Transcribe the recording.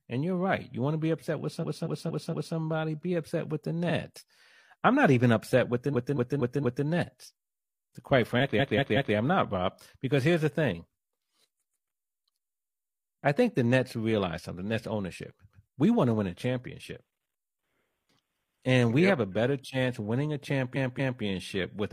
And you're right. You want to be upset with somebody, be upset with the Nets. I'm not even upset with the Nets. Quite frankly, I'm not, Rob, because here's the thing. I think the Nets realize something, Nets ownership. We want to win a championship. And we yep. have a better chance winning a championship with